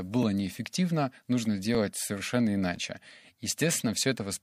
было неэффективно, нужно делать совершенно иначе. Естественно, все это